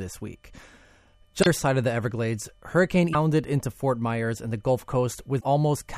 this week. Just side of the Everglades, Hurricane pounded into Fort Myers and the Gulf Coast with almost